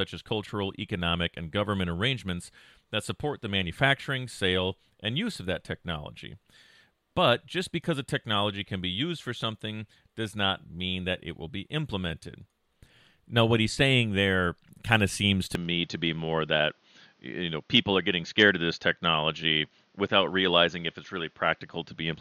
such as cultural, economic, and government arrangements that support the manufacturing, sale, and use of that technology. But just because a technology can be used for something does not mean that it will be implemented. Now, what he's saying there kind of seems to me to be more that you know people are getting scared of this technology without realizing if it's really practical to be